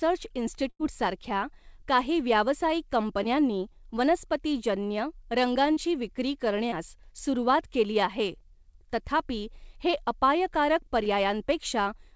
research Institute सारख्या काही व्यावसायिक कंपन्यांनी 'वनस्पतीजन्य' रंगांची विक्री करण्यास सुरुवात केली आहे, तथापि हे अपायकारक पर्यायांपेक्षा